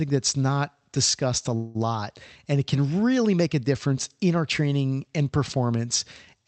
that's not discussed a lot. And it can really make a difference in our training and performance